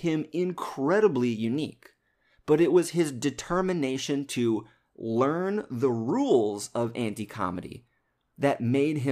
him incredibly unique, but it was his determination to learn the rules of anti comedy that made him